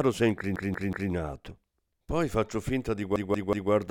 si è inclinato. Poi faccio finta di guardarlo